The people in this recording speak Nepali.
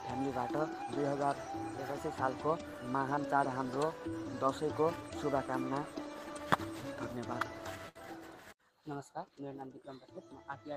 फ्यामिलीबाट दुई हजार एकासी सालको महान चाड हाम्रो दसैँको शुभकामना धन्यवाद नमस्कार मेरो नाम विक्रम बस्नेत म